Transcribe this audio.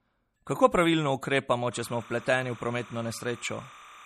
Kako pravilno ukrepamo, če smo vpleteni v prometno nesrečo?